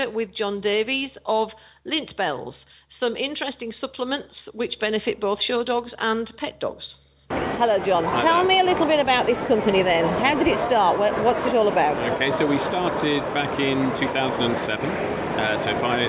with John Davies of Lintbells, some interesting supplements which benefit both show dogs and pet dogs. Hello, John. Hi Tell there. me a little bit about this company then. How did it start? What's it all about? Okay, so we started back in 2007. Uh, so I,